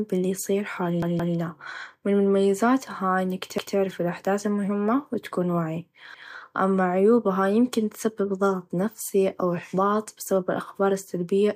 بإلي يصير حولينا و من مميزاتها إنك تعرف الأحداث المهمه و تكون واعي أما عيوبعا يمكن تسبب ظغط نفسي أو إحباط بسبب الأخبار السلبيه